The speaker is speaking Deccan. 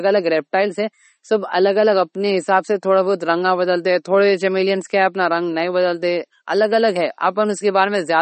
الگ ریپٹائلز ہیں، سب الگ الگ اپنے حساب سے تھوڑا بہت رنگا بدلتے۔ تھوڑے چیمیلین کے اپنا رنگ نہیں بدلتے، الگ الگ ہے۔ اپن اس کے بارے میں